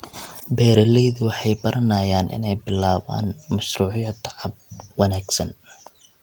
Beeraleydu waxay baranayaan inay bilaabaan mashruucyo tacab wanaagsan.